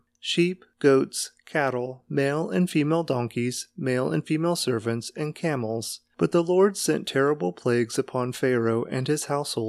sheep, goats, cattle, male and female donkeys, male and female servants, and camels. But the Lord sent terrible plagues upon Pharaoh and his household